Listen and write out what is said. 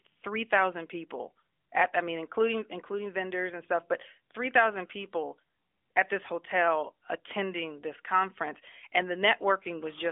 three thousand people at. I mean, including including vendors and stuff, but three thousand people at this hotel attending this conference and the networking was